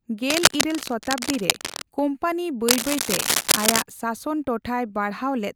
ᱜᱮᱞ ᱤᱨᱟᱹᱞ ᱥᱚᱛᱟᱵᱽᱫᱤ ᱨᱮ ᱠᱳᱢᱯᱟᱱᱤ ᱵᱟᱹᱭ ᱵᱟᱹᱭ ᱛᱮ ᱟᱭᱟᱜ ᱥᱟᱥᱚᱱ ᱴᱚᱴᱷᱟᱭ ᱵᱟᱲᱦᱟᱣ ᱞᱮᱫ